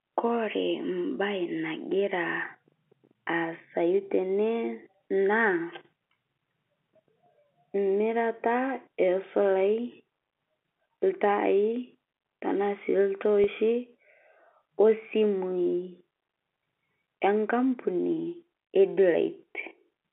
Kore mbai nagira aasayu tene naa mirata esolai ltaai tanaa sii ltooshi osimui enkampuni e d-light